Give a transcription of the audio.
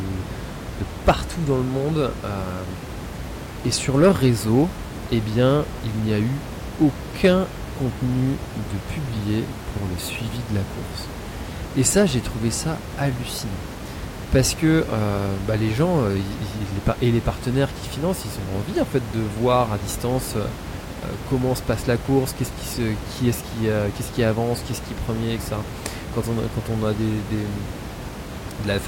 partout dans le monde. Euh. et sur leur réseau, eh bien, il n'y a eu aucun contenu de publié pour le suivi de la course. Et ça, j'ai trouvé ça hallucinant. Parce que euh, bah, les gens euh, et les partenaires qui financent, ils ont envie en fait de voir à distance euh, comment se passe la course, qu'est-ce qui, est-ce qui, qui avance, qu'est-ce qui est premier, etc. Quand on, a des de la